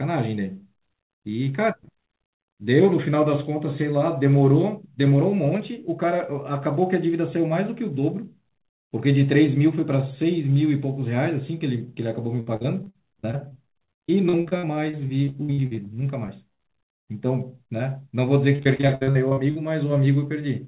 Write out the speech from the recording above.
sacanagem, né? E, cara, deu no final das contas, sei lá, demorou, demorou um monte, o cara acabou que a dívida saiu mais do que o dobro. Porque de 3 mil foi para 6 mil e poucos reais, assim, que ele, que ele acabou me pagando, né? E nunca mais vi o indivíduo, nunca mais. Então, né? Não vou dizer que perdi a grana e o amigo, mas o amigo eu perdi.